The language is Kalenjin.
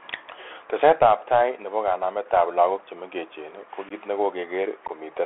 Tsetap tai nepo kanamet ap logok chemengech ko kit negokeger komiten